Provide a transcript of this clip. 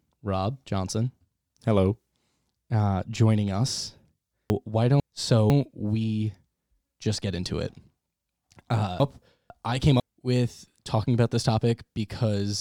Rob Johnson. Hello. Uh, joining us. So why don't we just get into it? Uh, I came up with talking about this topic because